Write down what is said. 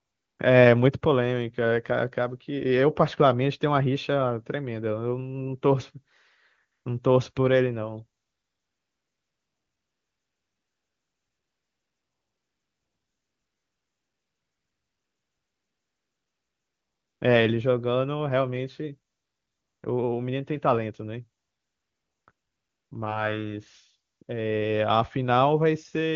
É, muito polêmica. aca- Acaba que eu, particularmente, tenho uma rixa tremenda. Eu não torço, não torço por ele, não. É, ele jogando, realmente, o, o menino tem talento, né? Mas é, a final vai